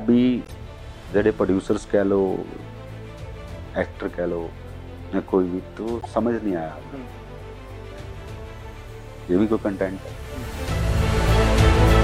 ਪੰਜਾਬੀ ਜਿਹੜੇ ਪ੍ਰੋਡਿਊਸਰਸ ਕਹਿ ਲੋ ਐਕਟਰ ਕਹਿ ਲੋ ਨਾ ਕੋਈ ਵੀ ਤੋਂ ਸਮਝ ਨਹੀਂ ਆਇਆ ਇਹ ਵੀ ਕੋ ਕੰਟੈਂਟ ਹੈ